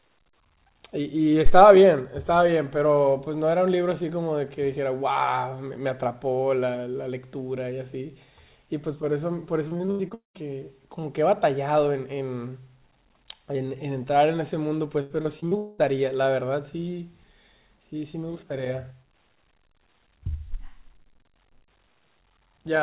Y, y estaba bien, estaba bien, pero pues no era un libro así como de que dijera, wow, me, me atrapó la, la lectura y así. Y pues por eso, por eso mismo así como que, como que he batallado en, en, en- en entrar en ese mundo, pues, pero sí me gustaría, la verdad, sí, sí, sí me gustaría.